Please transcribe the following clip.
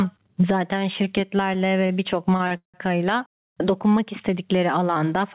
zaten şirketlerle ve birçok markayla dokunmak istedikleri alanda,